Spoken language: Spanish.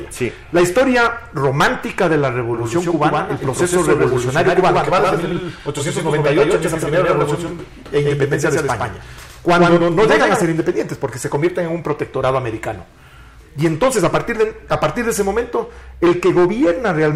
La historia romántica de la revolución cubana, el proceso revolucionario cubano, que va desde 1898 en esa primera revolución e independencia de España, cuando no llegan a ser independientes porque se convierten en un protectorado americano. Y entonces, a partir, de, a partir de ese momento, el que gobierna realmente